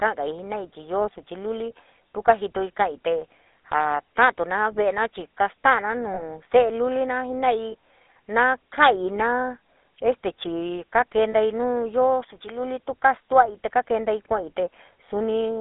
ko’agaii ji naii, chii ioo suchi luli tu kaajitoii kaii, te jaa ka’atuna ve’ena chii kasto’ara nuu se’e lulina jenaii naa kaii, naa este chii ka kentaii chii nuu ioo suchi luli tuu kastuaii te kakentaii kuaii, tee suni